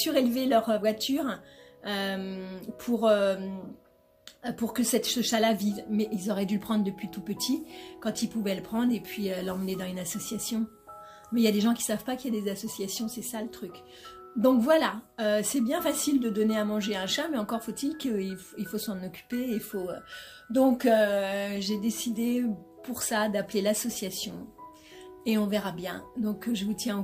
surélevé leur euh, voiture euh, euh, pour, que cette, ce chat-là vive. Mais ils auraient dû le prendre depuis tout petit, quand ils pouvaient le prendre et puis l'emmener dans une association. Mais il y a des gens qui savent pas qu'il y a des associations, c'est ça le truc. Donc voilà, c'est bien facile de donner à manger à un chat, mais encore faut-il qu'il faut s'en occuper. Il faut, donc j'ai décidé pour ça d'appeler l'association et on verra bien. Donc je vous tiens au